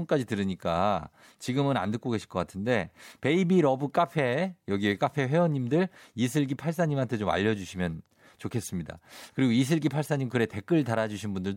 10분까지 들으니까 지금은 안 듣고 계실 것 같은데 베이비 러브 카페 여기 카페 회원님들 이슬기 팔사님한테 좀 알려주시면 좋겠습니다. 그리고 이슬기 팔사님 글에 댓글 달아주신 분들도